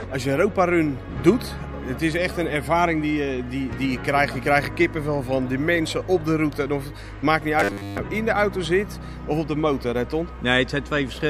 Als je Europa Run doet het is echt een ervaring die je, eh, die, die je krijgt. Je krijgt kippenvel van de mensen op de route. of, het maakt niet uit of je nou in de auto zit of op de motor, hè Nee, het zijn twee,